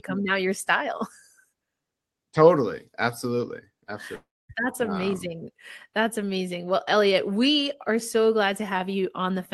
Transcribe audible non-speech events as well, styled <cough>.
become now your style. <laughs> Totally. Absolutely. Absolutely. That's amazing. Um, That's amazing. Well, Elliot, we are so glad to have you on the